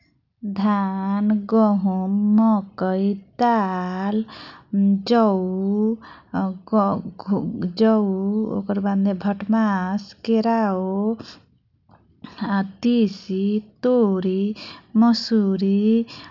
धान, गहुम, मकै, दाल, जौँ जौँ, ओकर, बादने, भटमास, केरउ, आतिसि, तोरी, मसुरी,